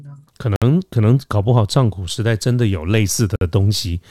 呢？可能可能搞不好上古时代真的有类似的东西，